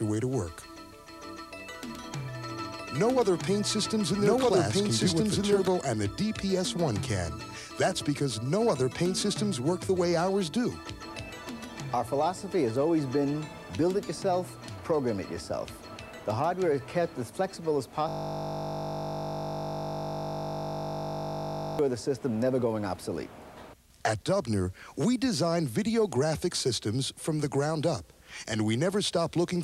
way to work. No other paint systems in their class can do what the Turbo and the DPS-1 can. That's because no other paint systems work the way ours do. Our philosophy has always been build it yourself, program it yourself. The hardware is kept as flexible as possible assure the system never going obsolete. At Dubner, we design video graphic systems from the ground up, and we never stop looking